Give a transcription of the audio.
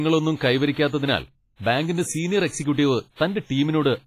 ലക്ഷ്യങ്ങളൊന്നും കൈവരിക്കാത്തതിനാൽ ബാങ്കിന്റെ senior executive തന്റെ ടീമിനോട്